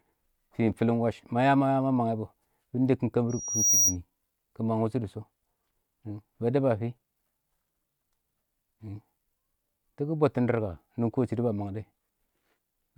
ɪng fɪlɪn wash ma ya ma ya, ma mange bɔ, bɪ nɛbkɪn kɛmbɪr kʊ kɪ chɪb mɪnɪ. kɪ mang wʊshɔ dɪ shɔ, ba dəb a fɪ dɪ kɪ bɔbtɪn dɪrr, nɪ kɔ shɪdo ba mang dɛ,